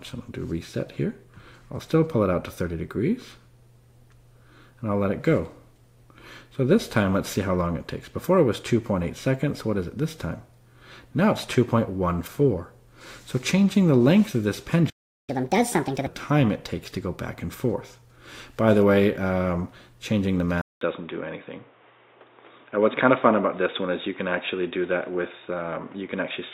And I'll do reset here. I'll still pull it out to 30 degrees. And I'll let it go. So this time, let's see how long it takes. Before it was 2.8 seconds. What is it this time? Now it's 2.14. So changing the length of this pendulum does something to the time it takes to go back and forth. By the way, um, changing the mass doesn't do anything. And uh, what's kind of fun about this one is you can actually do that with, um, you can actually see